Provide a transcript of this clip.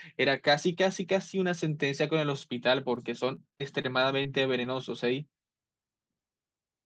era casi, casi, casi una sentencia con el hospital porque son extremadamente venenosos, ¿eh?